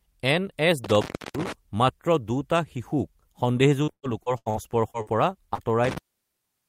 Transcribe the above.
N S মাত্ৰ দুটা শিশুক সন্দেহযুক্ত লোকৰ সংস্পৰ্শৰ পৰা আঁতৰাই